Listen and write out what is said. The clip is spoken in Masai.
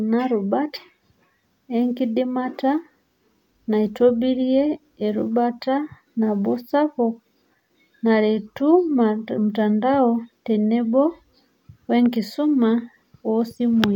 kuna rubat enkidimata naitobirie erubata nabo sapuk naretu mtandao tenebo we nkisuma oosimui.